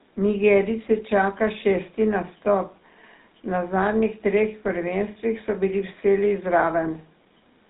Nigerijce čaka šesti nastop, na zadnjih treh prvenstvih so bili vselej zraven.